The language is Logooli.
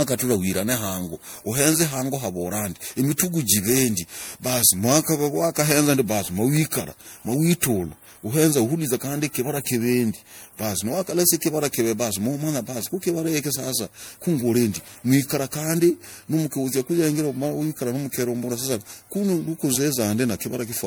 uirane hango. Uhenza hango havora ndi. Niwakhahenza ndio ma uhikara. Uuliza uhenza. kivara kivora ndi. Niwaka huliza, kivara kivora ndi waka huliza uvora. sasa kivara. ngore ndio. Muikara nu mukere wowo umbora ni wakuziza ndi na kivara kihenza